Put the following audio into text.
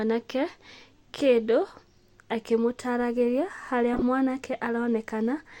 mwanake kĩndũ akĩmũtaragĩria, harĩa mwanake aronekana